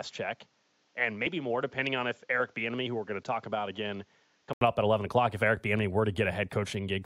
check and maybe more, depending on if Eric Bieniemy, who we're going to talk about again coming up at 11 o'clock, if Eric Bieniemy were to get a head coaching gig